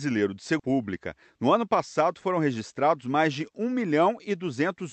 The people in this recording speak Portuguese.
Brasileiro de Segurança Pública, no ano passado foram registrados mais de 1 milhão e 200